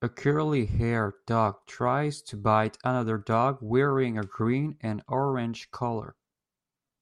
A curlyhaired dog tries to bite another dog wearing a green and orange collar.